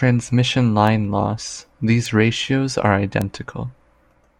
transmission line loss, these ratios are identical.